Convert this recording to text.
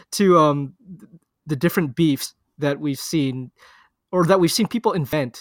to um the different beefs that we've seen or that we've seen people invent.